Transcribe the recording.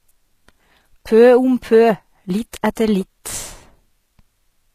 PØ OM PØ - litt etter litt.